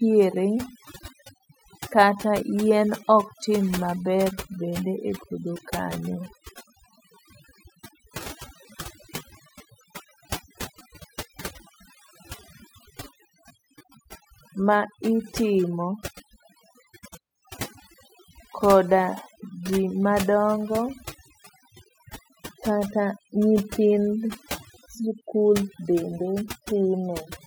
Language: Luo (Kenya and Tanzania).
nitiere kata yien ok tim maber bende e puodho kanyo.